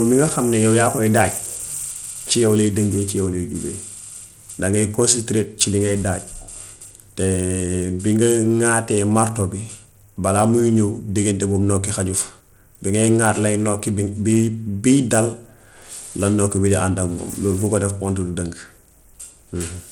mi nga xam ne yaa koy daaj ci yaw lay dungee, ci yaw lay jubee. Dangay consitrate ci li ngay daaj te bi nga ŋaate martu bi balaa mu ñëw diggante boobu nokki xaju fa. Bi ngay ŋaat lay nokki bi bi dal, la nokki bi di àndak moom. Lool ku ko def pont du dëng.